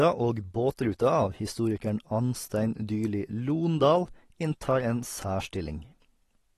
og båtruta" av historikeren Anstein Dyrli Lohndal inntar en særstilling.